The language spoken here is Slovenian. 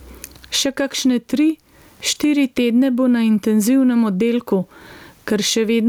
Še kakšne tri, štiri tedne bo na intenzivnem oddelku, ker še vedno